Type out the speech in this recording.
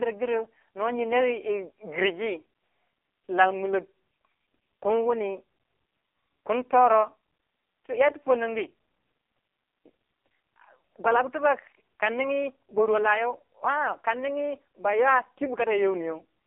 der grui nor nyi neru gir gi lan mila kun wuni, kun toro yati pu weii ningu gwalabu tibok kaning ba ruwo layau kaning ba yua twi yoh wondu yoh kaningi twi bukata yo yo wundu yow.